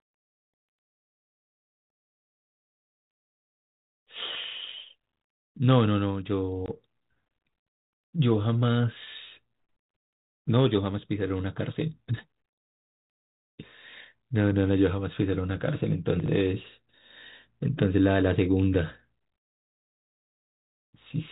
No, no, no, yo, yo jamás, no, yo jamás pisaré una cárcel. No, no, no, yo jamás fui solo a una cárcel, entonces, entonces la, la segunda. Sí, sí,